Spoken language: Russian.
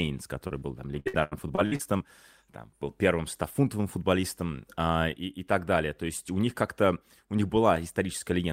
Хейнс, который был там легендарным футболистом, там, был первым 100-фунтовым футболистом а, и, и так далее. То есть у них как-то, у них была историческая легенда.